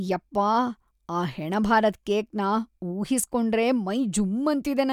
ಯಪ್ಪಾ, ಆ ಹೆಣಭಾರದ್‌ ಕೇಕ್‌ನ ಊಹಿಸ್ಕೊಂಡ್ರೇ ಮೈ ಜುಮ್ಮಂತಿದೆ